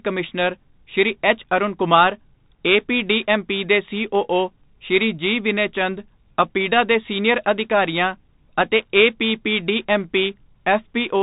commissioner Shri H Arun Kumar, APDMP ਦੇ COO, Shri G Vinaychand, APEDA ਦੇ senior ਅਧਿਕਾਰੀਆਂ ਅਤੇ ਏਪੀਪੀਡੀਐਮਪੀ, ਐਫਪੀਓਜ਼